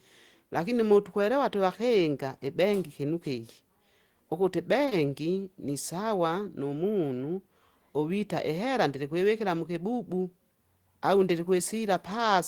lakini mutwelewa te vahenga, i benkgi hinu hihi, uhuti bengi ni sawa nu munu uvita ihela ndili hwivikila muhibubu, au ndili hwesila pasi,